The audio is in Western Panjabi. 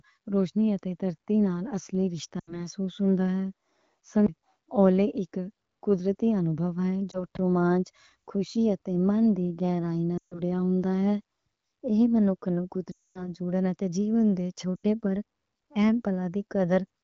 روشنی اتے دھرتی نال اصلی رشتہ محسوس ہوندا ہے۔ سنکھیپ اولے اک قدرتی انبھو ہے رومانچ، خوشی اتے من دی گہرائی نال جڑیا آوندا ہے۔ ایہہ منکھ نوں قدرت جڑے نتّے جیوݨ دے چھوٹے پر اہم پل دی قدر